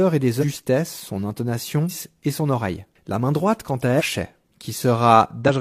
heures et des justesse, son intonation, motrices et son oreille. La main droite, quant à elle, l'archet, qui sera davantage